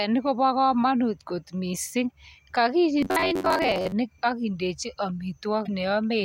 kobo komanut kot mising. Kakibai ingokenik ak kindechi amitwagik neamen